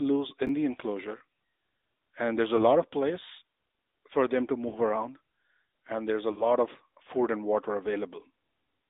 loose in the enclosure, and there's a lot of place for them to move around, and there's a lot of food and water available